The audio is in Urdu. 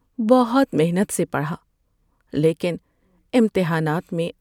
بہت محنت سے پڑھا لیکن امتحانات میں